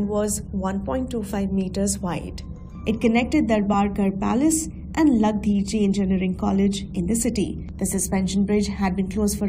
was 1.25 meters wide. It connected Darbargarh Palace and Lakhdhirji Engineering College in the city. The suspension bridge had been closed for